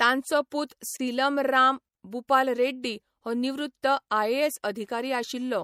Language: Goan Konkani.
तांचो पूत सीलम राम बूपाल रेड्डी हो निवृत्त आयएएस अधिकारी आशिल्लो.